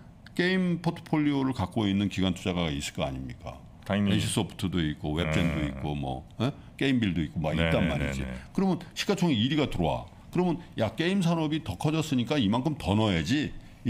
게임 포트폴리오를 갖고 있는 기관 투자가가 있을 거 아닙니까? 당연히. 소프트도 있고 웹젠도 음. 있고 뭐 에? 예? 게임빌도 있고 막 네, 있단 네, 말이지. 네, 네, 그러면 시가총액 1위가 들어와. 그러면 야 게임 산업이 더 커졌으니까 이만큼 더 넣어야지.